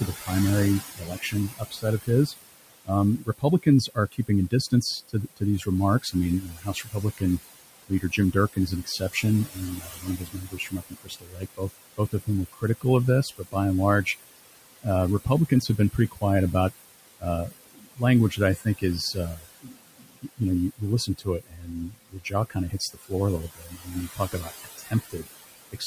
the primary election upset of his. Um, Republicans are keeping a distance to, the, to these remarks. I mean, uh, House Republican leader Jim Durkin is an exception, and uh, one of his members from up in Crystal Lake, both both of whom were critical of this. But by and large, uh, Republicans have been pretty quiet about uh, language that I think is, uh, you, you know, you, you listen to it and your jaw kind of hits the floor a little bit. I mean, when you talk about attempted